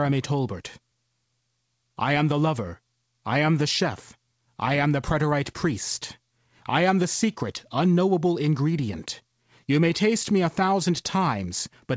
Jeremy Tolbert. I am the lover. I am the chef. I am the preterite priest. I am the secret, unknowable ingredient. You may taste me a thousand times, but